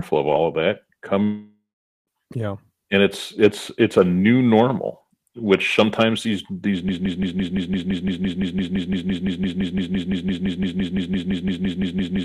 of all of that come Yeah. And it's it's it's a new normal, which sometimes these these new